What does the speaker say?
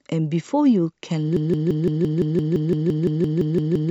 and before you can must